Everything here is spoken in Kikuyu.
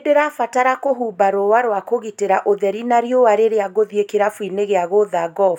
ndĩrabatara kũhumba rũũa rwa kũgitĩra ũtheri wa riũa rĩrĩa ngũthiĩ kĩrabu-inĩ gĩa gũũtha gofu